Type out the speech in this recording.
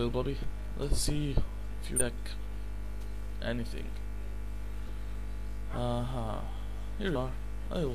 little Bobby. Let's see if you attack anything. Uh huh. Here are. A little